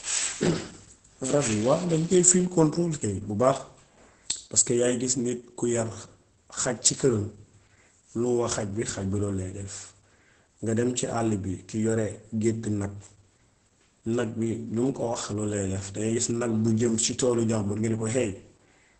rabi yi waaw dañ koy feel control kay bu baax paska yaay gis nit ku yar xaj ci kërëm lum xaj bi, xaj bi lool lay def. Nga dem ci àll bi, ki yore gétti nag, nag bi lum ko wax lool lay def. Daŋay gis nag bu jëm ci toolu jàmbur nga ne héey